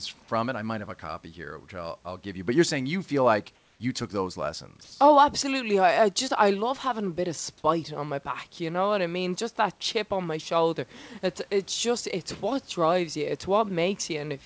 from it. I might have a copy here, which I'll I'll give you. But you're saying you feel like you took those lessons. Oh, absolutely. I, I just I love having a bit of spite on my back. You know what I mean? Just that chip on my shoulder. It's it's just it's what drives you. It's what makes you. And if